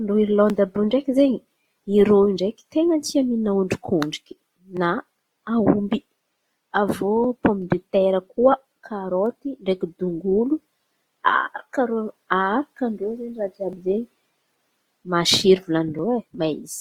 Irlandy àby iô ndraiky izen̈y irô iô ndraiky ten̈a tia mihin̈a ondrikondriky na aomby, aviô pômidetera koa, karôty ndraiky tongolo araka arakan-drô jiàby zen̈y. Masiro volan̈in-drô ai mahay izy.